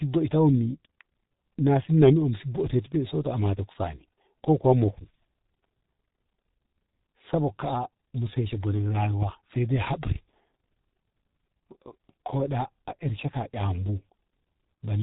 gopta wommi nasi nami amsi botot ti soto a mate kusa ni ko kuwa mukon sabog ka mu sheshe bonen rayuwa se dai hapri ko da a ershe kan bu balle